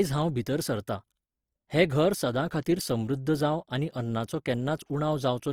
हांव भितर सरतां. हें घर सदांखातीर समृध्द जावं आनी अन्नाचो केन्नाच उणाव जावचो